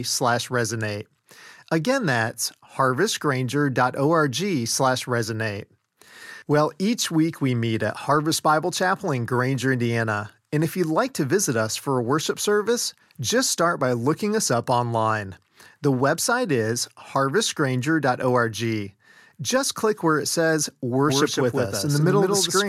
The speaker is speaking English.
slash resonate. Again, that's harvestgranger.org slash resonate. Well, each week we meet at Harvest Bible Chapel in Granger, Indiana. And if you'd like to visit us for a worship service, just start by looking us up online. The website is harvestgranger.org. Just click where it says Worship with Us in the middle of the screen.